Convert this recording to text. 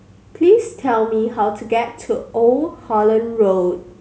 please tell me how to get to Old Holland Road